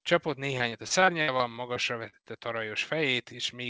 Csapott néhányat a szárnyával, magasra vetette tarajos fejét, és még